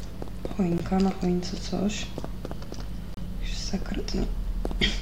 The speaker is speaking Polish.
Choinka, na choince coś. Jakiś sekret,